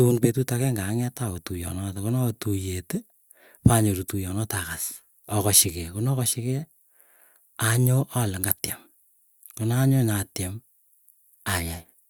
petut ageng'e ang'et awe tuyonotok. Konawe tuyeti panyoru tuyonoto agas akaschigei konokoschigei, ale anyoo ale ngatiem konanyoo nyatiem ayai